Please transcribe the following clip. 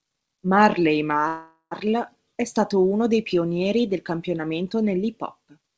Marley Marl è stato uno dei pionieri del campionamento nell'hip hop.